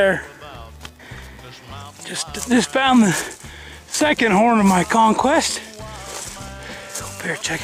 Just, just found the second horn of my conquest. Up here, check